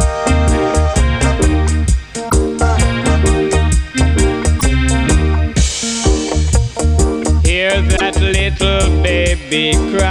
little baby